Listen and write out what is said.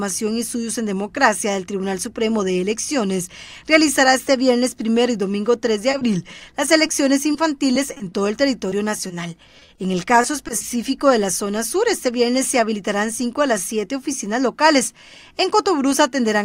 Formación y Estudios en Democracia del Tribunal Supremo de Elecciones, realizará este viernes 1 y domingo 3 de abril las elecciones infantiles en todo el territorio nacional. En el caso específico de la zona sur, este viernes se habilitarán cinco a las siete oficinas locales. En Cotobruz atenderán